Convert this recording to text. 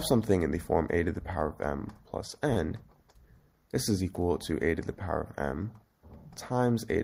something in the form a to the power of m plus n, this is equal to a to the power of m times a